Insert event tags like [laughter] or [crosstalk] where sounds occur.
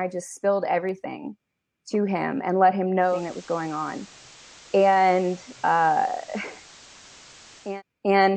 i just spilled everything to him and let him know everything that was going on and uh, [laughs] and